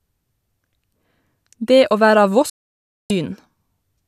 Det å vera vossing by'n.